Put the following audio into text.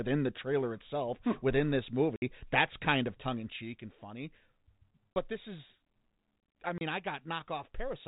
within the trailer itself, hmm. within this movie. That's kind of tongue-in-cheek and funny. But this is, I mean, I got knockoff Parasite